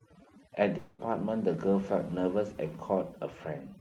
at the apartment the girl felt nervous and called A friend